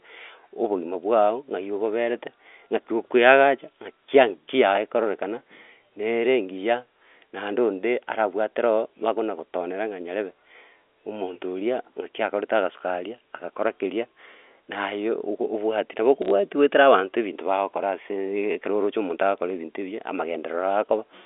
obogima bwago ng'ai oboberete ng'aki okoeagacha, ng'aki ankia yago ekororekana, nere engiya naende onde arabwatera oo magonagotonera ng'a nyarebe, omonto oria ng'aki akorete agasuka aria, agakora keria, naye ogo obwati nabo okobwatia goetera abanto ebinto bagokora aseeee ekero oroche omonto agokora ebinto ebiya amagenderero akoba